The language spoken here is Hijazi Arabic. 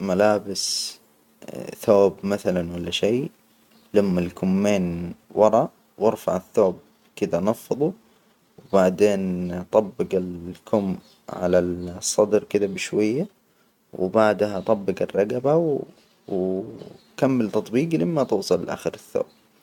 ملابس، ثوب مثلا ولا شي، لم الكمين ورا وأرفع الثوب كده نفظه، وبعدين طبج الكم على الصدر كده بشوية، وبعدها طبج الرجبة وكمل تطبيج لين ما توصل لآخر الثوب،